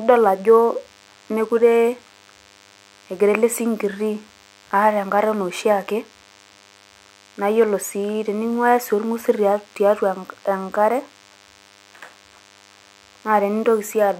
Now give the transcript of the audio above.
tenidol ajo meekure egira ele sinkirri aar enkare enaa oshiake naa tening`uaya sii olng`usil tiatua enkare naa tenintoki sii